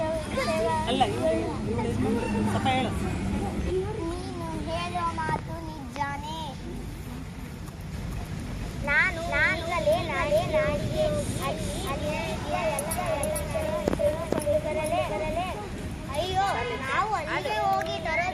ಎಲ್ಲ ವಿಷಯ ಹೋಗಿ ಅಲ್ಲಿ ದಿನನಿತ್ಯ ಎಲ್ಲ ನಡೆ ವಿಷಯ ತಿಳಿದುಕೊಂಡು ಬರಲೇ ಅಯ್ಯೋ ನಾವು ಅಲ್ಲಿಗೆ ಹೋಗಿ ತರೋದಲ್ಲ